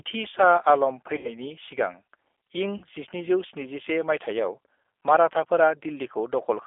नैथि शाह आलम फैनायनि सिगां इं 1771 माइथायाव मराथाफोरा दिल्लिखौ दख'ल